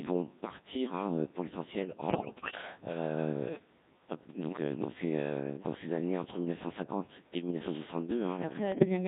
vont partir hein, pour l'essentiel en donc euh, dans, ces, euh, dans ces années entre 1950 et 1962. Hein, après la Deuxième